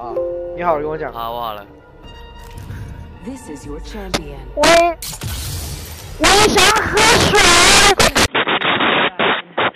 你好，跟我讲。好，我好了。我我也想喝